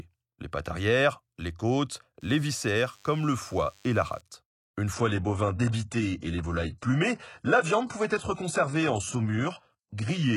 Les pattes arrière, les côtes, les viscères, comme le foie et la rate. Une fois les bovins débités et les volailles plumées, la viande pouvait être conservée en saumure, grillée,